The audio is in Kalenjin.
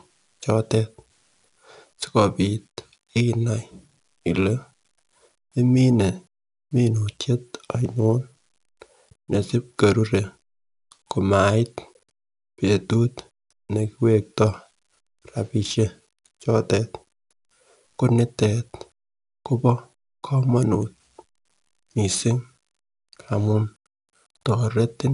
chote sikopit inai ile imine minutyet ainon nesin korure komait betut nekiwekto rabishek chotet konitet Kobo komonut missing ngamun toreti